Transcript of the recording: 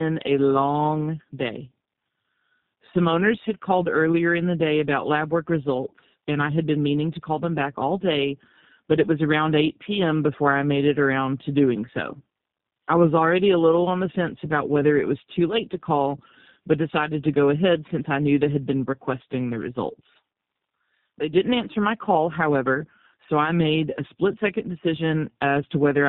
a long day. Some owners had called earlier in the day about lab work results, and I had been meaning to call them back all day, but it was around 8 p.m. before I made it around to doing so. I was already a little on the fence about whether it was too late to call, but decided to go ahead since I knew they had been requesting the results. They didn't answer my call, however, so I made a split second decision as to whether